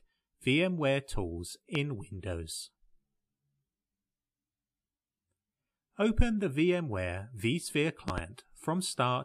VMware tools in Windows. Open the VMware vSphere client from Start